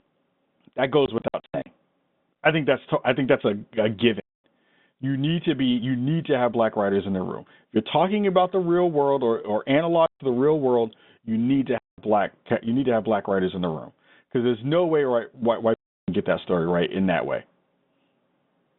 that goes without saying i think that's to- i think that's a, a given you need to be you need to have black writers in the room if you're talking about the real world or, or analogs to the real world you need to black you need to have black writers in the room because there's no way right white, white get that story right in that way